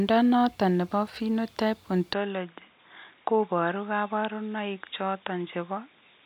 noton nebo Phenotype Ontology koboru kabarunaik choton chebo